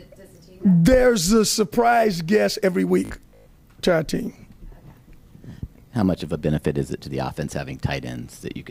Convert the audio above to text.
Does the, team There's a surprise guest every week to our team. How much of a benefit is it to the offense having tight ends that you